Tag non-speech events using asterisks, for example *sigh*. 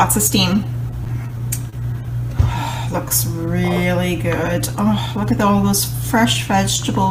lots of steam. Oh, *sighs* looks really good. Oh, look at all those fresh vegetables.